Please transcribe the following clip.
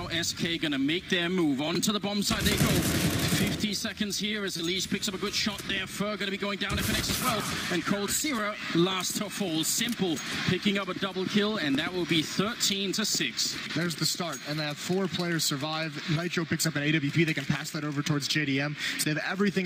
SK going to make their move. Onto the bomb side they go. 50 seconds here as Elige picks up a good shot there. fer going to be going down FNX as well. And coldzera last to fall. Simple picking up a double kill, and that will be 13 to 6. There's the start, and they have four players survive. Nitro picks up an AWP. They can pass that over towards JDM. So they have everything